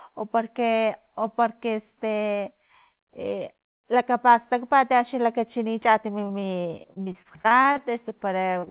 o porque- o porque este e lakapastakpat axni lakachini chatimi miskgat eso para